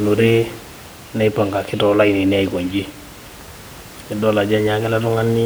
eunore naipangaki tolainini aikonji nidol ajo enyaaka ele tung'ani